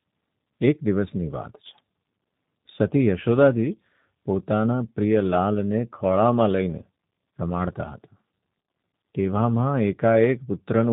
એક દિવસની વાત છે સતી યશોદાજી પોતાના પ્રિય લાલને ખોળામાં લઈને રમાડતા હતા તેવામાં એકાએક પુત્રનું